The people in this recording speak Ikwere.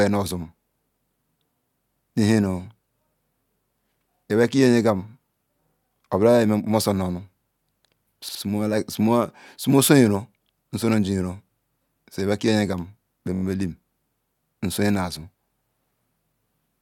ikinu zom ihanun iwaiki iyanyzm obolaya yeyam tapoma nu nu sumu soiron nsonogeron so iwai iya yam bemekim nusonna